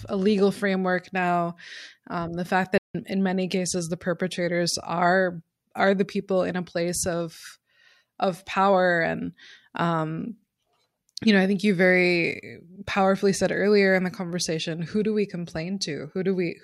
a legal framework now um, the fact that in, in many cases the perpetrators are are the people in a place of of power and um, you know, I think you very powerfully said earlier in the conversation, who do we complain to? Who do we